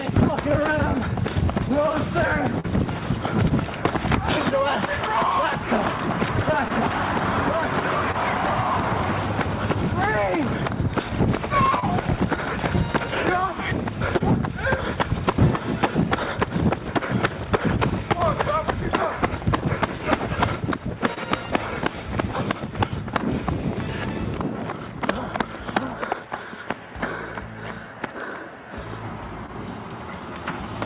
ain't fucking around. No, sir. I do